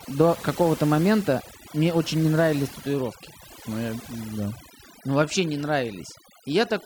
до какого-то момента, мне очень не нравились татуировки. Ну я, да. Ну вообще не нравились. И я такой,